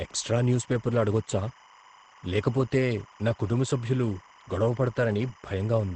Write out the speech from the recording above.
Extra news పేపర్లు అడగొచ్చా? లేకపోతే నా కుటుంబ సభ్యులు గొడవపడతారని భయంగా ఉంది.